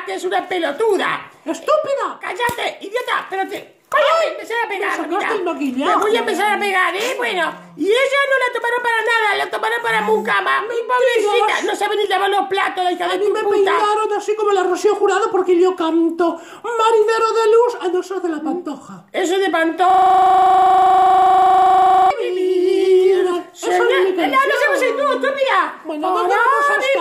que es una pelotuda. ¡Estúpida! ¡Cállate, idiota! ¡Espérate! ¡Voy a empezar a pegar! Mira. Te voy a empezar a pegar, ¿eh? Bueno, y ella no la tomaron para nunca más, mi pobrecita. No sabe ni lavar los platos, la hija de mi me peinaron así como la Rocío Jurado porque yo canto Marinero de Luz a nosotros de la Pantoja. Eso de Pantoja. vivir. Eso No, no tú mira. Bueno, ¿dónde vamos a estar?